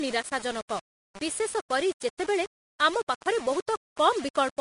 ନିରାଶାଜନକ, ବିଶେଷ କରି ଯେତେବେଳେ ଆମ ପାଖରେ ବହୁତ କମ୍ ବିକଳ୍ପ